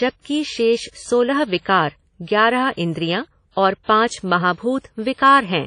जबकि शेष सोलह विकार ग्यारह इन्द्रियाँ और पाँच महाभूत विकार हैं।